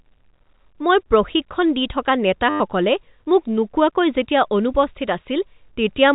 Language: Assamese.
মই প্ৰশিক্ষণ দি থকা নেতাসকলে মোক নোকোৱাকৈ যেতিয়া অনুপস্থিত আছিল তেতিয়া